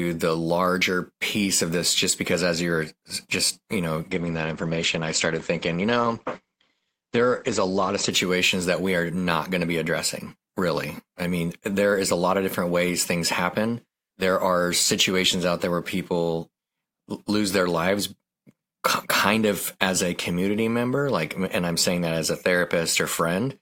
the larger piece of this just because as you're just, you know, giving that information, I started thinking, you know, there is a lot of situations that we are not going to be addressing, really. I mean, there is a lot of different ways things happen. There are situations out there where people lose their lives c- kind of as a community member, like, and I'm saying that as a therapist or friend,